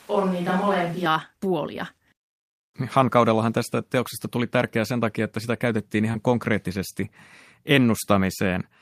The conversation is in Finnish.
on niitä molempia puolia. Niin Hankaudellahan tästä teoksesta tuli tärkeää sen takia, että sitä käytettiin ihan konkreettisesti ennustamiseen –